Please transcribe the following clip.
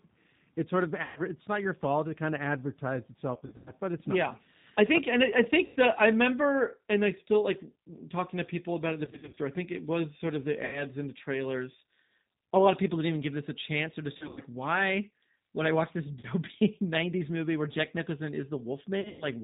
it's sort of adver- it's not your fault it kind of advertised itself as that but it's not yeah I think, and I think that I remember, and I still like talking to people about it at the video store. I think it was sort of the ads and the trailers. A lot of people didn't even give this a chance, or just sort of like, why would I watch this dopey '90s movie where Jack Nicholson is the Wolfman? Like,